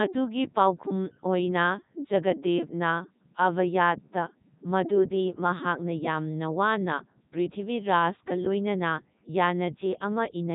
ꯃꯗꯨꯒꯤ ꯄꯥꯎꯈꯨꯝ ꯑꯣꯏꯅ ꯖꯒꯗꯗꯦꯕꯅ ꯑꯚꯥꯌꯥꯗꯇꯥ ꯃꯗꯨꯗꯤ ꯃꯍꯥꯛꯅ ꯌꯥꯝꯅ ꯋꯥꯅ ꯄ꯭ꯔꯤꯊꯤꯚꯤꯔꯥꯖꯒ ꯂꯣꯢꯅꯅ ꯌꯥꯅꯆꯦ ꯑꯃ